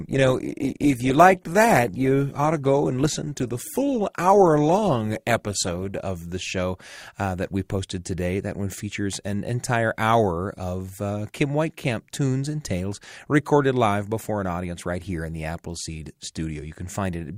You know, if you liked that, you ought to go and listen to the full hour long episode of the show uh, that we posted today. That one features an entire hour of uh, Kim Weitkamp tunes and tales recorded live before an audience right here in the Appleseed studio. You can find it at